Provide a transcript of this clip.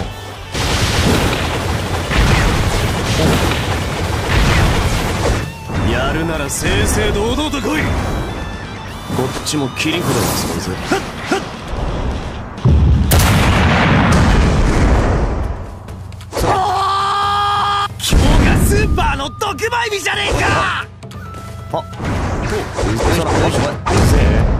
やるなら正々堂々と来いこっちも切り札を使うぜあっ強がスーパーの特売日じゃねえかあっおそらよしおい